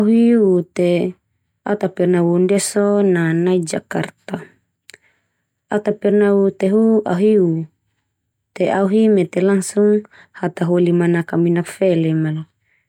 hi u te au ta pernah u ndia so na nai Jakarta. Au ta pernah u te hu au hi u, te au hi mete langsung hataholi manakaminak felem al